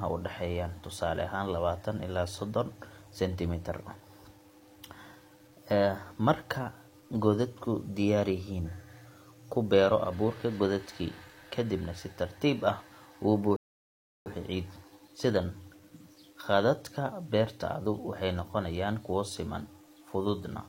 ha u dhexeeyaan, tusaale ahaan lawatan ilaa soddon centimeter. Marka godadku diyaar yihiin, ku beero abuurka godadkii, kadibna si tartiib ah ugu buuxi ciid. Sidan, khadadka beertaadu waxay noqonayaan kuwo siman, fududna